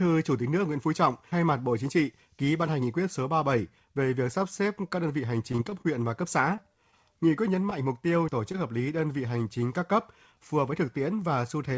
thư Chủ tịch nước Nguyễn Phú Trọng thay mặt Bộ Chính trị ký ban hành nghị quyết số 37 về việc sắp xếp các đơn vị hành chính cấp huyện và cấp xã Nghị quyết nhấn mạnh mục tiêu tổ chức hợp lý đơn vị hành chính các cấp, phù hợp với thực tiễn và xu thế